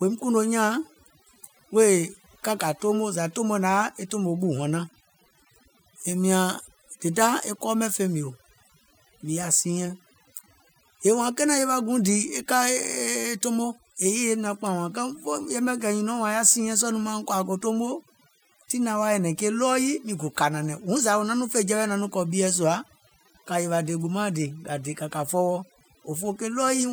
wòim kùùnò nyàaŋ wèè ka kà toomo zȧ tòmoɛ̀ naŋ yaȧ tòmò ɓù hɔ̀naŋ, yèè mìȧŋ dèda e kɔɔ mɛ̀ fèìmìò, mìŋ yaȧ siinyɛŋ, yèè wȧȧŋ yewȧ guùŋ dìì e e e ka e tomo, yèè yèyeim naŋ kpȧȧŋ wȧȧŋ kɛɛùm fè yɛmɛ̀ kɛ̀ nyùnɔ̀ɔŋ wȧȧŋ yaȧ siinyɛŋ sɔɔ̀ nɔŋ mauŋ kòȧ kò toomo, tiŋ naŋ wa nyɛ̀nɛ̀ŋ miŋ gò kȧ nɛ̀nɛ̀ŋ, tiŋ zȧ wò naŋ nɔŋ fè jɛwɛ naŋ nɔŋ kɔ̀ ɓieɛ̀ sùȧ, kà yèwà dèè gbùmaȧŋ dìì kà kȧ fɔɔwɔ, òfoo ke ɗɔɔ yii